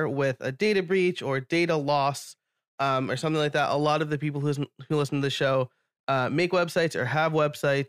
with a data breach or data loss um, or something like that. A lot of the people who, who listen to the show uh, make websites or have websites.